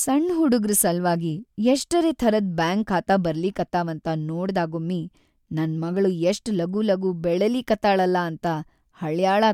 ಸಣ್‌ ಹುಡುಗ್ರ ಸಲ್ವಾಗಿ ಯಷ್ಟರೇ ಥರದ್ ಬ್ಯಾಂಕ್‌‌ ಖಾತಾ ಬರ್ಲಿಕತ್ತಾವಂತ ನೋಡ್ದಾಗೊಮ್ಮಿ ನನ್‌ ಮಗ್ಳ್‌ ಯಷ್ಟ್‌ ಲಗೂಲಗೂ ಬೆಳಿಲಿಕತ್ತಾಳಲಾ ಅಂತ ಹಳ್ಯಾಳಾಗ್ತದ.